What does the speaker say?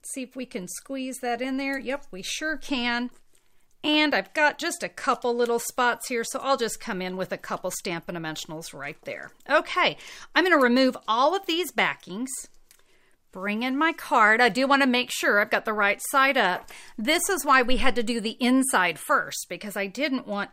see if we can squeeze that in there. Yep, we sure can. And I've got just a couple little spots here, so I'll just come in with a couple Stampin' Dimensionals right there. Okay, I'm gonna remove all of these backings, bring in my card. I do wanna make sure I've got the right side up. This is why we had to do the inside first, because I didn't want